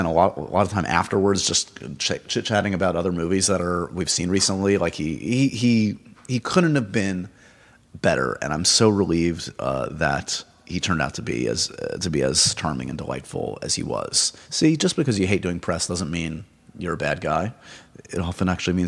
a lot a lot of time afterwards just ch- chit chatting about other movies that are we've seen recently. Like he he he he couldn't have been better, and I'm so relieved uh, that. He turned out to be as uh, to be as charming and delightful as he was. See, just because you hate doing press doesn't mean you're a bad guy it often actually means